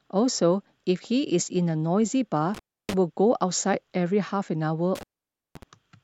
also if he is in a noisy bar would go outside every half an hour